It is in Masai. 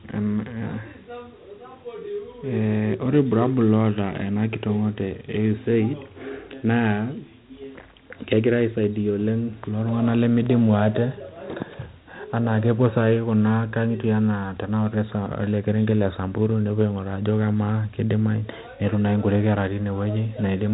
ore ilbulabol loota enkitingoto e USAID naa kepuo saii kuna angitie enaa olkerenket lesamburu, netum naaji inkutiti kera naidim